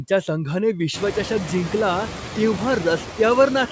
संघाने विश्वचषक जिंकला तेव्हा रस्त्यावर नाचत